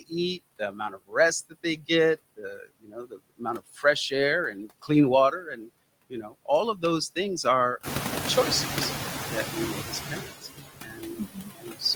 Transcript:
eat, the amount of rest that they get, the you know the amount of fresh air and clean water and you know all of those things are choices that we make as parents. And mm-hmm. and so